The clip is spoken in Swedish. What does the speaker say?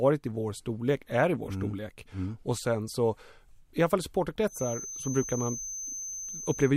varit i vår storlek, är i vår mm. storlek. Mm. Och sen så, i alla fall i supporterkretsar, så brukar man upplever